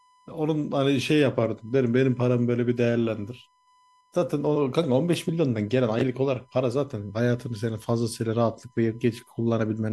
Onun hani şey yapardım. Derim benim paramı böyle bir değerlendir. Zaten o kanka 15 milyondan gelen aylık olarak para zaten hayatını senin fazlasıyla rahatlıkla yiyip geç kullanabilmene